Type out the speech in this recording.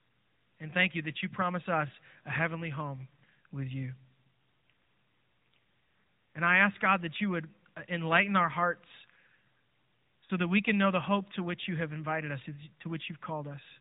And thank you that you promise us a heavenly home with you. And I ask God that you would uh, enlighten our hearts so that we can know the hope to which you have invited us, to which you've called us.